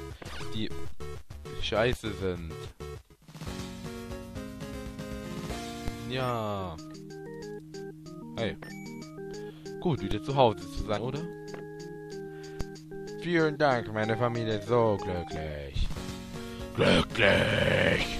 die scheiße sind. Ja. Hey. Gut, wieder zu Hause zu sein, oder? Vielen Dank, meine Familie ist so glücklich. Glücklich!